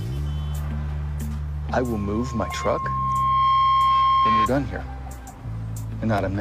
I will move my truck when we're done here. And not a